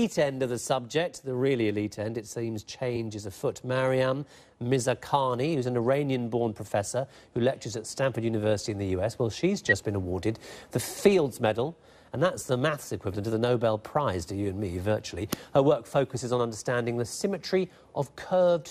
end of the subject, the really elite end, it seems change is afoot. Mariam Mirzakhani, who's an Iranian-born professor who lectures at Stanford University in the US, well, she's just been awarded the Fields Medal and that's the maths equivalent of the Nobel Prize to you and me, virtually. Her work focuses on understanding the symmetry of curved